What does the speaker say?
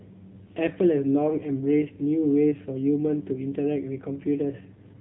Apple has long embraced new ways for human to interact with computers